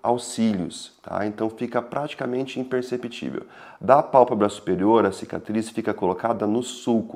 aos cílios, tá? Então fica praticamente imperceptível. Da pálpebra superior, a cicatriz fica colocada no sulco.